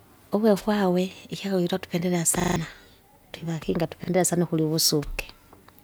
uve kwawe, ikyawira utukendelea sana twivakinga tukwendelea sana ukurya uvusuke,